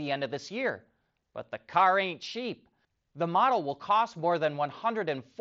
the end of this year. But the car ain't cheap. The model will cost more than